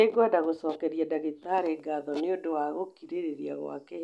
ngwenda gũcokeria ndagĩtarĩ ngatho nĩ ũndũ wa gũkirĩrĩria gwake